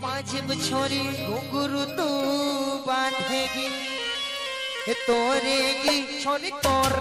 पाजिब छोरे घुंगरू तो बांधेगी तोरेगी छोरे तो